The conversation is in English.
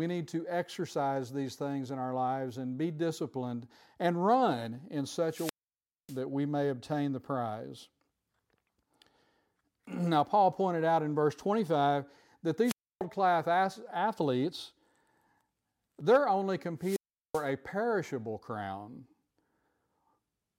need to exercise these things in our lives and be disciplined and run in such that we may obtain the prize. Now, Paul pointed out in verse 25 that these class athletes they're only competing a perishable crown.